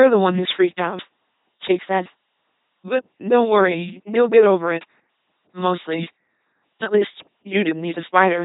the one who's freaked out, Jake said. But don't worry, you'll get over it. Mostly. At least you didn't eat a spider.